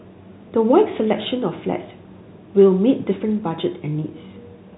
the wide selection of flats will meet different budget and needs